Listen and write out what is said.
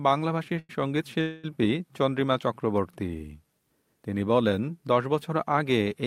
বাংলাভাষী সঙ্গীত শিল্পী চন্দ্রিমা চক্রবর্তী তিনি বলেন দশ বছর আগে